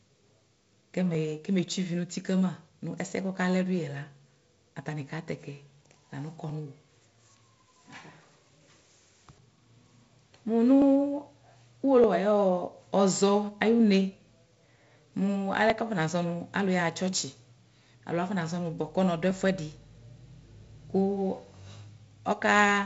kemetsue ivi nʋti kama nʋ ɛsɛ kɔkalɛ dʋyɛ la nʋ atani katɛkɛ lanʋ kɔnʋ. Mʋ nʋ ʋwolowʋ ayʋ ɔzɔ ayʋ une, mʋ alɛ kafɔ nazɔ nʋ alʋ yaɣa tsɔtsi alo afɔnazɔ nʋ bɔkɔnɔ dʋ ɛfʋɛdɩ kʋ ɔka